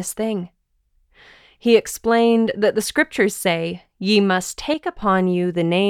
this thing. He explained that the Scriptures say, Ye must take upon you the name